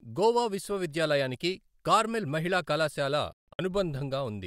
గోవా విశ్వవిద్యాలయానికి కార్మెల్ మహిళా కళాశాల అనుబంధంగా ఉంది.